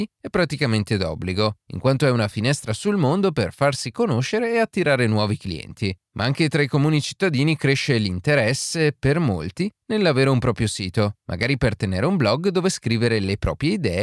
è praticamente d'obbligo, in quanto è una finestra sul mondo per farsi conoscere e attirare nuovi clienti. Ma anche tra i comuni cittadini cresce l'interesse, per molti, nell'avere un proprio sito, magari per tenere un blog dove scrivere le proprie idee